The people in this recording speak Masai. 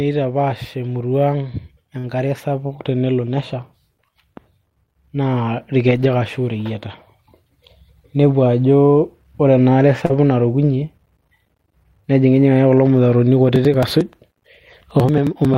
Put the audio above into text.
niitapash emurua ang enkare sapuk tenelo nesha naa irkejek ashu ireyieta naa inepu ajo ore enaare sapuk narukunyie nejing'ijing ake kulo mutaroni kutitik asuj omehomo